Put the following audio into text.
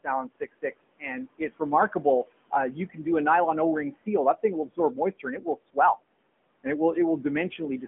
nylon six six, and it's remarkable. Uh, you can do a nylon O-ring seal. That thing will absorb moisture and it will swell, and it will it will dimensionally